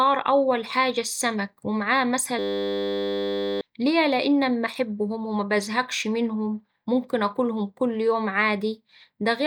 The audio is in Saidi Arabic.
أول حاجة السمك ومعاه مثلا ليه، لأني أما أحبهم ومبزهقش منهم، ممكن آكلهم كل يوم عادي، دا غير